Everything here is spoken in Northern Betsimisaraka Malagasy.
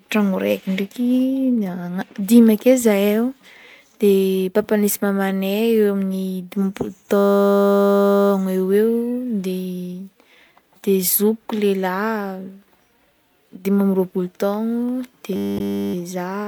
trano araiky ndraiky dimy akeo zahay o de papanay sy mamanay eo aminy dimampolo taona eoeo de zokiko lehilahy dimy ambiroapolo taogno de zah